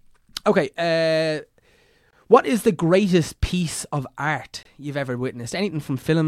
okay. Uh, what is the greatest piece of art you've ever witnessed? Anything from film,